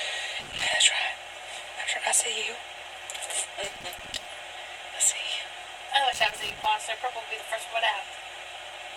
so purple will be the first one out.